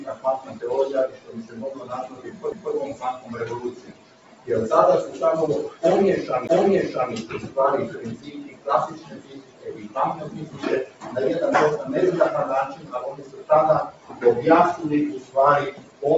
jer sada su samo pomješani u stvari principi klasične fizike i kvantne fizike na jedan dosta nezgravan način, ali oni su tada objasnili u stvari ono što